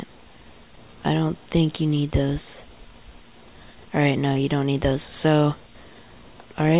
I don't think you need those alright no you don't need those so alright